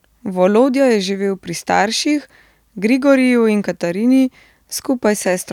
Volodja je živel pri starših, Grigoriju in Katarini, skupaj s sestro